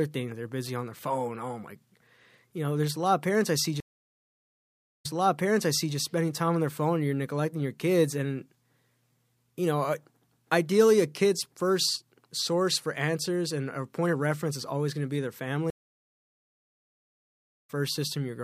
things. They're busy on their phone. Oh my you know, there's a lot of parents I see just spending time on their phone. You're neglecting your kids, and you know, uh, ideally, a kid's first source for answers and a point of reference is always going to be their family first system you're